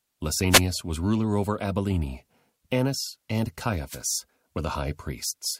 Lysanias was ruler over Abilene. Annas and Caiaphas were the high priests.